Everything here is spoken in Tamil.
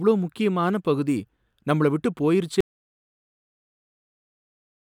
இவ்ளோ முக்கியமான பகுதி நம்மள விட்டுப் போயிருச்சேங்குறத